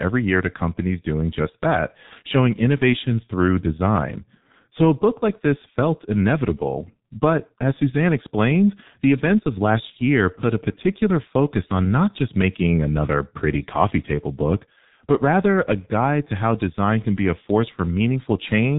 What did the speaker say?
every year to companies doing just that, showing innovation through design. So a book like this felt inevitable. But as Suzanne explains, the events of last year put a particular focus on not just making another pretty coffee table book, but rather a guide to how design can be a force for meaningful change